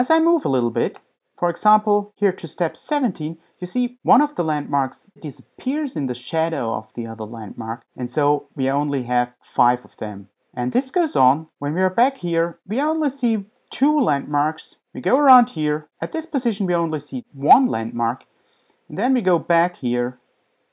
I move a little bit, for example, here to step 17, you see one of the landmarks disappears in the shadow of the other landmark, and so we only have five of them. And this goes on. When we are back here, we only see two landmarks. We go around here. At this position, we only see one landmark. And then we go back here.